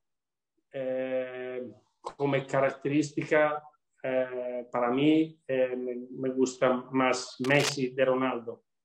eh, come caratteristica, eh, per me, eh, me gusta più Messi di Ronaldo,